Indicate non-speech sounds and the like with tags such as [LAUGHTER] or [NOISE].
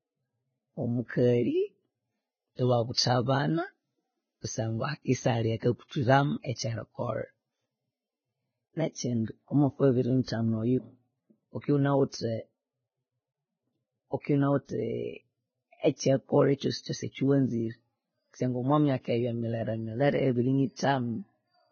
omukalhi, iwabutha abana kusangwa hakisabya isihalhi eyakakuthwiramu ekyarikolha, nekyindi omwaka wabiri nithanu wukibya iwunawithe [HESITATION] ekyerikolha kyosikyosi kyowazire kusangwa omwemyaka eyo emileremilere eyabirinithanu